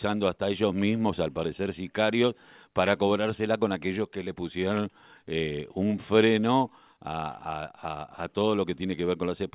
hasta ellos mismos, al parecer sicarios, para cobrársela con aquellos que le pusieron eh, un freno a, todo lo que tiene que ver con las